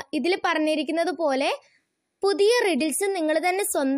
ഇതിൽ പറഞ്ഞിരിക്കുന്നത് പോലെ പുതിയ റിഡിൽസ് നിങ്ങൾ തന്നെ